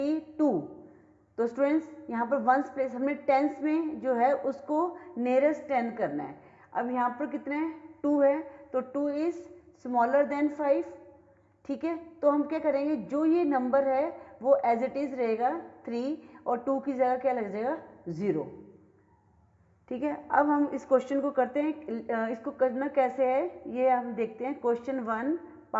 to तो students यहाँ पर वंस प्लेस हमने टेंथ में जो है उसको नियरेस्ट टेन करना है अब यहाँ पर कितने टू है तो two is smaller than five ठीक है तो हम क्या करेंगे जो ये नंबर है वो एज इट इज़ रहेगा थ्री और टू की जगह क्या लग जाएगा ज़ीरो ठीक है अब हम इस क्वेश्चन को करते हैं इसको करना कैसे है ये हम देखते हैं क्वेश्चन वन